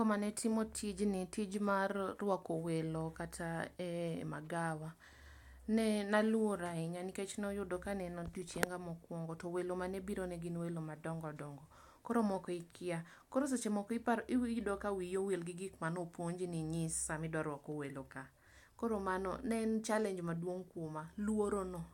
mane timo tijni, tij mar rwako welo kata e magawa, nee na luor ahinya nikech noyudo ka neen odiochienga mokwongo, to welo mane biro ne gin welo madongo dongo. Koro moko ikia. Koro seche moko ipar iwi iyudo ka wii owil gi gik mano puonji ni nyis samidwa rwako weloka. Koro mano ne en challenge maduong' kwoma. Lworono